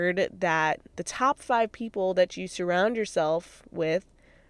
heard that the top five people that you surround yourself with